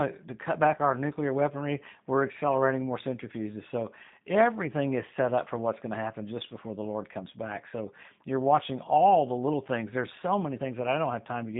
to, to cut back our nuclear weaponry, we're accelerating more centrifuges. So everything is set up for what's going to happen just before the Lord comes back. So you're watching all the little things. There's so many things that I don't have time to get